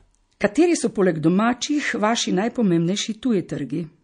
Kateri so poleg domačih vaši najpomembnejši tuji trgi?